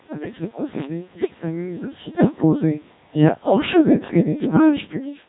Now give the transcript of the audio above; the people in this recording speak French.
Avec ce procédé, il s'amuse à superposer et à enchevêtrer les images publicitaires.